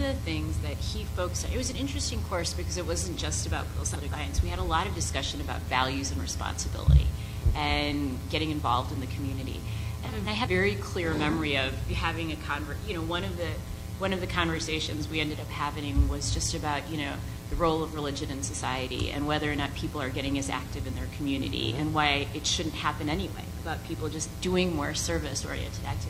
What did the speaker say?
the things that he focused on, it was an interesting course because it wasn't just about political science. We had a lot of discussion about values and responsibility and getting involved in the community. And I have a very clear memory of having a convert, you know, one of the one of the conversations we ended up having was just about, you know, the role of religion in society and whether or not people are getting as active in their community mm-hmm. and why it shouldn't happen anyway, about people just doing more service oriented activity.